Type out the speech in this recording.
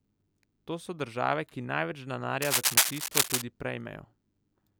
To so države, ki največ denarja za kmetijstvo tudi prejmejo.